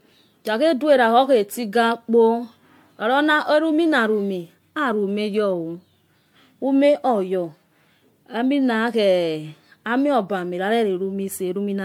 ikhakua dua erai okhotigakpe, lalo alamina lumi arumayo oh. uma oyo amo obani raro lalu nusa. elumoṅa